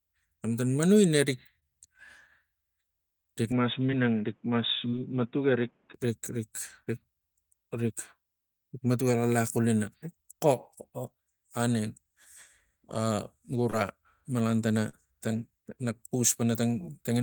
xamaatan manui nerik mas rik mas matuk erik erik erik matuk elaxlar xulina xok oh aneng ah gura malan tang tangina